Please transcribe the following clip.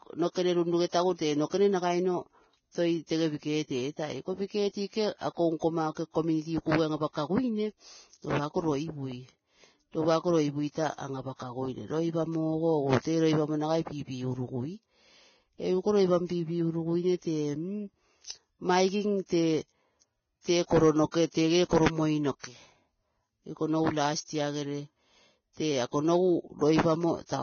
noke kene runnigotagu tee nokekene toi nagai mo toi tege bikhet etai, iko bikhet iko nkomau community kuge an apakaguine ropa ako loipui, ropa akoo loipui taa an apa kaguine, loi paro oi pipigurugui, egu iko loipamo pipiguruguine, tee mmo maigim tee, tee koro noke tege koro moi noke ikonogu last year gere tee akonogu loipamo taa